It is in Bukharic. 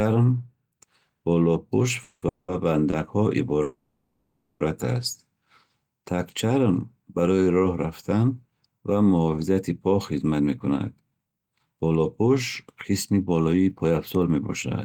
болопӯш ва бандакҳо иборат аст. Тагчарм барои роҳ рафтан ва муҳофизати по хизмат мекунад. Болопӯш қисми болоии пойафзол мебошад,